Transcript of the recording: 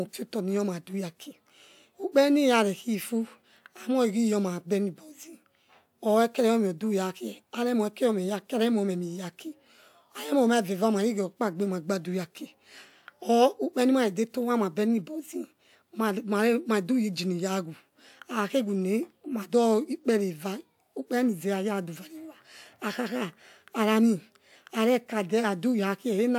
lioto ni yor maiyaaki ukpenirare kifu amieigi yormabenibozi or ekheriome odura kie memeiyaki aremo maeveva marigeriokpa duyaki or ukpereni iginine ya wo akakhewune madur ikpereva ukperenizera ma yaduvare owo makhakara ma ranu areka then aduyakie